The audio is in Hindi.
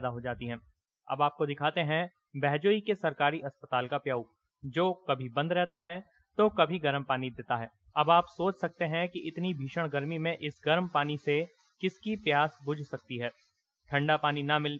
हो जाती हैं अब आपको दिखाते हैं बहजोई के सरकारी अस्पताल का प्याऊ जो कभी बंद रहता है तो कभी गर्म पानी देता है अब आप सोच सकते हैं कि इतनी भीषण गर्मी में इस गर्म पानी से किसकी प्यास बुझ सकती है ठंडा पानी ना मिल